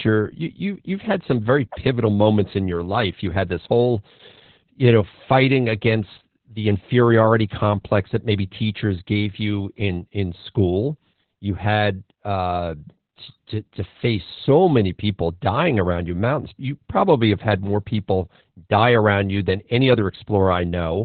you, you you've had some very pivotal moments in your life. You had this whole, you know, fighting against the inferiority complex that maybe teachers gave you in in school. You had, uh, to, to face so many people dying around you. Mountains, you probably have had more people die around you than any other explorer I know.